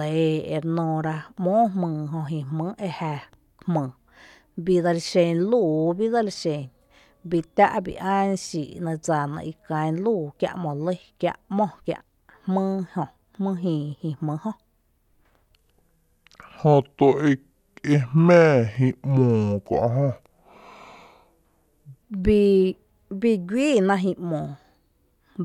dse ee e re noora ‘móo jmyy jö jïï jmý e jⱥ jmyy bii dsele xen lúuú bii dsele xen, bii tⱥ’ bii án xii’ nɇ dsa nɇ e kán lúuú kiä’ ´mo lý ‘mó kiä’ jmyý jö, jmýy jïï jmý jö, jötu e jmⱥⱥ jïï ‘moo kö’ jö bii guiiná jïï ‘moo